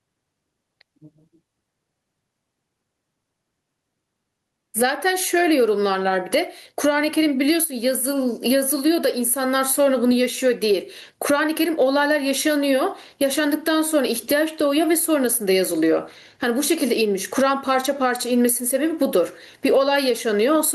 Zaten şöyle yorumlarlar bir de. Kur'an-ı Kerim biliyorsun yazıl, yazılıyor da insanlar sonra bunu yaşıyor değil. Kur'an-ı Kerim olaylar yaşanıyor. Yaşandıktan sonra ihtiyaç doğuyor ve sonrasında yazılıyor. Hani bu şekilde inmiş. Kur'an parça parça inmesinin sebebi budur. Bir olay yaşanıyor,